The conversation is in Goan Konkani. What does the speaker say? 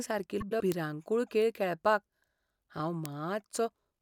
सारकिलो भिरांकूळ खेळ खेळपाक हांव मात्सो